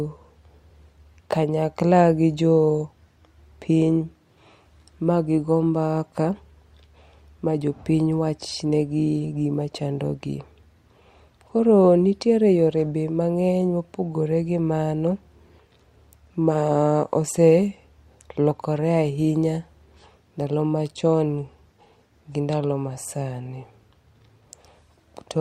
kanyakla gi jo piny magigo mbaka ma jopiny wach negi gimachando gi. Koro nitiere yore be mang'eny mopogore gi mano ma oselokore ahinya ndalo machon gi ndalo masani. To